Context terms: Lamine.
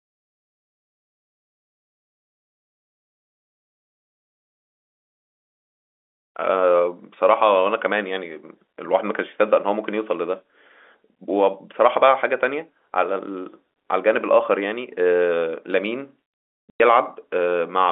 أه بصراحة أنا كمان يعني الواحد ما كانش يصدق إن هو ممكن يوصل لده وبصراحة بقى حاجة تانية على ال... على الجانب الآخر يعني آه لامين بيلعب آه مع